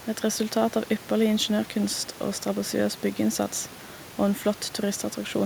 Et resultat av ypperlig ingeniørkunst og strabasiøs byggeinnsats, og en flott turistattraksjon